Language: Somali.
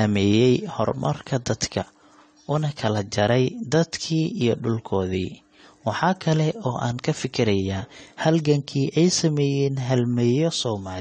saameeyey horumarka dadka, una kala jaray dadkii iyo dhulkoodii. Waxa kale oo aan ka fikirayaa halgankii ay sameeyeen halyeeyo Soomaaliyeed